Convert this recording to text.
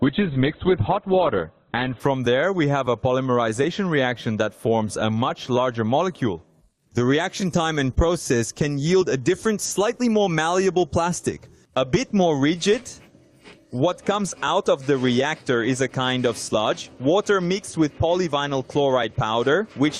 which is mixed with hot water. And from there, we have a polymerization reaction that forms a much larger molecule. The reaction time and process can yield a different, slightly more malleable plastic, a bit more rigid, what comes out of the reactor is a kind of sludge, water mixed with polyvinyl chloride powder, which